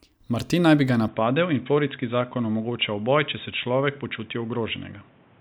Martin naj bi ga napadel in floridski zakon omogoča uboj, če se človek počuti ogroženega.